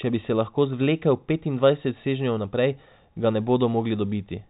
Če bi se lahko zvlekel petindvajset sežnjev naprej, ga ne bodo mogli dobiti.